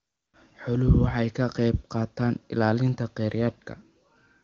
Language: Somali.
Xooluhu waxay ka qaybqaataan ilaalinta kheyraadka.